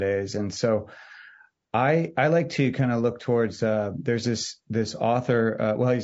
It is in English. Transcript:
nowadays. And so I I like to kind of look towards uh, there's this this author, uh, well, he's